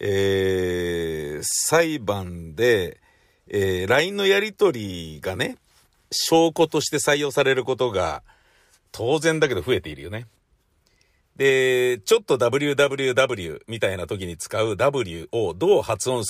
えー、裁判で、えー、LINE のやり取りがね証拠として採用されることが当然だけど増えているよねで、ちょっと www みたいな時に使う w をどう発音